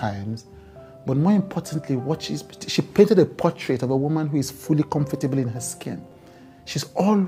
times. But more importantly, what she's, she painted a portrait of a woman who is fully comfortable in her skin. She's always